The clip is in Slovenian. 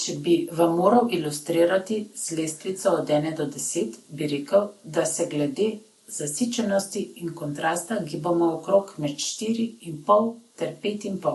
Če bi vam moral ilustrirati z lestvico od ene do deset, bi rekel, da se glede zasičenosti in kontrasta gibamo okrog med štiri in pol ter pet in pol.